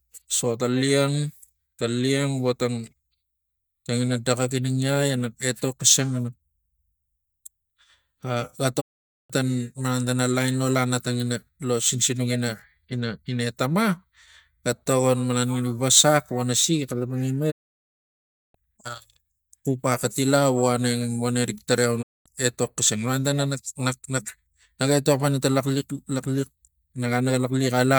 so ta liang ta liang vo tangina daxak ina ngiai e nak etok xisang vo nak ah ga xematan malan tana lain lo lana tangina lo sinsinuk ina- ina etama. Ga togon malan ngina vasak vo nasi gi xalapang ina xup axatil au vo aneng vo neng rik taraiau etok xisang malan tana nak- nak naga etok apana tang laxliax laxliax malan naga laxliax alax